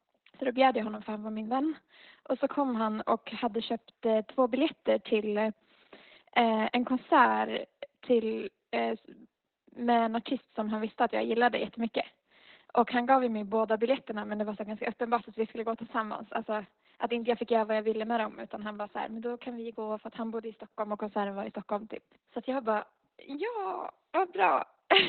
Så då bjöd jag honom för han var min vän. Och så kom han och hade köpt eh, två biljetter till eh, en konsert till, eh, med en artist som han visste att jag gillade jättemycket. Och han gav ju mig båda biljetterna men det var så ganska uppenbart att vi skulle gå tillsammans. Alltså att inte jag fick göra vad jag ville med dem utan han var så här, men då kan vi gå för att han bodde i Stockholm och konserten var i Stockholm typ. Så att jag bara, ja, vad bra.